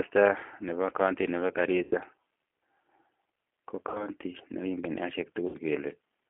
kamosto nebo Garisa ko count6 negingen kele